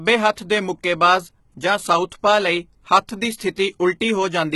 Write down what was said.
ਖੱਬੇ ਹੱਥ ਦੇ ਮੁੱਕੇਬਾਜ਼ ਜਾਂ 'ਸਾਊਥਪਾ' ਲਈ ਹੱਥ ਦੀ ਸਥਿਤੀ ਉਲਟੀ ਹੋ ਜਾਂਦੀ